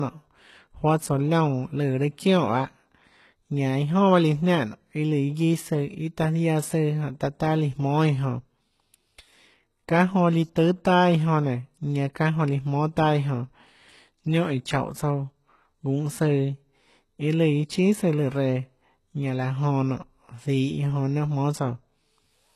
nonê juáhã tsouã liónã lùã raâ çionè bahâ ñanã iâ jonà bahâ líã jnianè iã lùã iâ guiâ søã iâ taã ziaã søã jánhå taã taâ líã jmónâ iã jonã çánhã jonã líã tùâ taâ iã jonã nénå çánhã jonã líã jmónâ taâ iã jonã niónhã íhã choúhå tsouã gunhå søã iâ lùã iâ chíà søã lù reã ñanã laã jonã nonê zihå iã jonã niónhã jmónâ tsouã